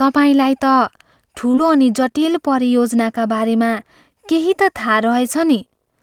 तपाईँलाई त ठुलो अनि जटिल परियोजनाका बारेमा केही त थाहा रहेछ नि।